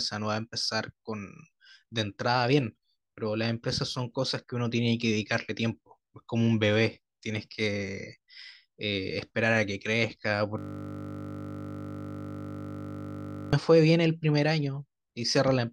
no va a empezar con de entrada bien, pero las empresas son cosas que uno tiene que dedicarle tiempo. Es como un bebé, tienes que eh, esperar a que crezca, porque me fue bien el primer año y cierra la